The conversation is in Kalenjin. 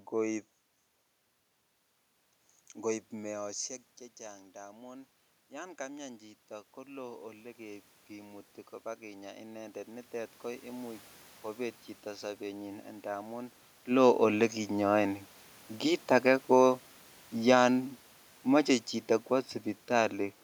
koib meosheek chechang